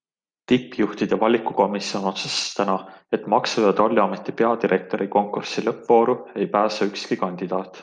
Tippjuhtide valikukomisjon otsustas täna, et maksu- ja tolliameti peadirektori konkursi lõppvooru ei pääse ükski kandidaat.